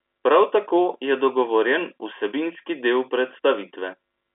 Prav tako je dogovorjen vsebinski del predstavitve.